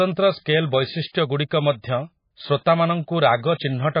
ସ୍ୱତନ୍ତ୍ର ସ୍କେଲ୍ ବୈଶିଷ୍ଟ୍ୟଗୁଡ଼ିକ ମଧ୍ୟ ଶ୍ରୋତାମାନଙ୍କୁ ରାଗ ଚିହ୍ନଟ